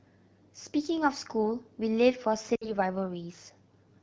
speaking of school we live for silly rivalries